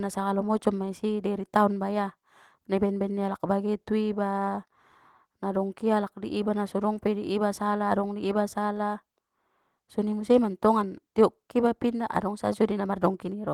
na sagalo mocom ma isi deritaon baya, na ibaen-baen ni alak bage tu iba, nadongki alak di iba nasodong pe di iba sala adong di iba sala, soni museng mantongan tiop ke iba pindah adong sajo dei na mardongki ni